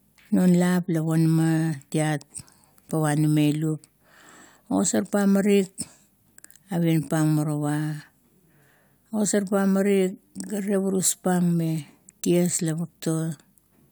nonlap la ponamt tiat pava numailup ogasar pang marik avien pang morowa. Ogasar pang marik ga tevurus pang me ties la papto